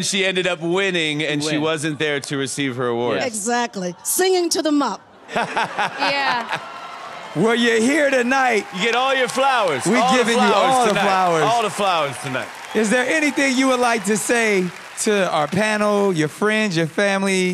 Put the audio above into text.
she ended up winning and Win. she wasn't there to receive her award. Yes. Exactly. Singing to the mop. yeah. Well, you're here tonight. You get all your flowers. We're all giving you all tonight. the flowers. All the flowers tonight. Is there anything you would like to say to our panel, your friends, your family,